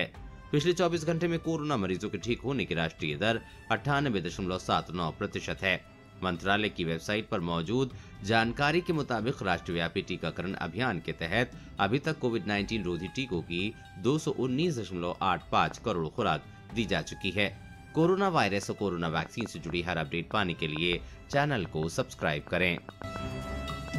पिछले 24 घंटे में कोरोना मरीजों के ठीक होने की राष्ट्रीय दर अठानबे दशमलव सात नौ प्रतिशत है मंत्रालय की वेबसाइट पर मौजूद जानकारी के मुताबिक राष्ट्रव्यापी टीकाकरण अभियान के तहत अभी तक कोविड 19 रोधी टीकों की दो करोड़ खुराक दी जा चुकी है कोरोना वायरस और कोरोना वैक्सीन से जुड़ी हर अपडेट पाने के लिए चैनल को सब्सक्राइब करें